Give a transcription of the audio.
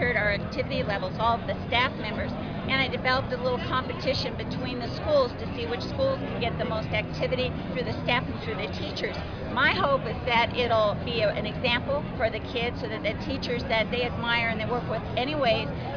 our activity levels, all of the staff members, and I developed a little competition between the schools to see which schools can get the most activity through the staff and through the teachers. My hope is that it'll be an example for the kids so that the teachers that they admire and they work with anyways